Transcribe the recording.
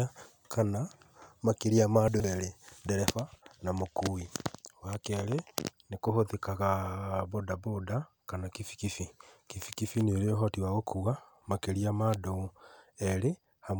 kana makĩria ma andũ erĩ, ndereba, na mũkuwi. Wa kerĩ, nĩ kũhũthĩkaga mbũnda mbũnda kana kibikibi. Kibikibi nĩ ũrĩ ũhoti wa gũkua makĩria ma andũ erĩ, hamwe